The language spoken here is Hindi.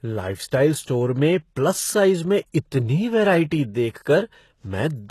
लाइफ़स्टाइल स्टोर में प्लस साइज़ में इतनी वैराइटी देख कर मैं